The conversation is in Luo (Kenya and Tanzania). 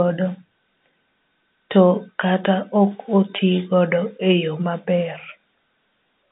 to kata ok otigodo e yo maber.